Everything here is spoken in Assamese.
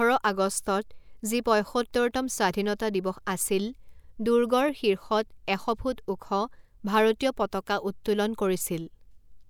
আগষ্টত, যি পঁইসত্তৰতম স্বাধীনতা দিৱস আছিল, দুৰ্গৰ শীৰ্ষত এশ ফুট ওখ ভাৰতীয় পতকা উত্তোলন কৰিছিল।